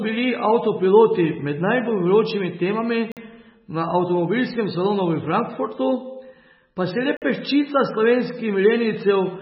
bili avtopiloti med najbolj vročimi temami na avtomobilskem salonu v Frankfurtu, pa si le peščica slovenskih milenijcev